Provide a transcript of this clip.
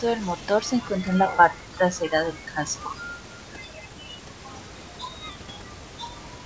del motor se encuentra en la parte trasera del casco.